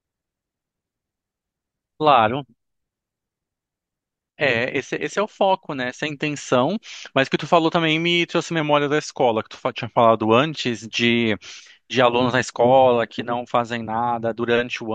Claro. É, esse, esse é o foco, né? Essa é a intenção. Mas o que tu falou também me trouxe memória da escola, que tu fa- tinha falado antes de de alunos na escola que não fazem nada durante o